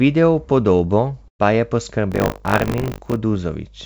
videopodobo pa je poskrbel Armin Kuduzović.